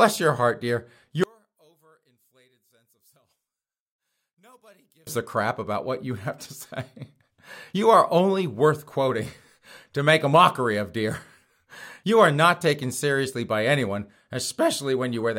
bless your heart, dear. Your overinflated sense of self. Nobody gives a crap about what you have to say. You are only worth quoting to make a mockery of, dear. You are not taken seriously by anyone, especially when you wear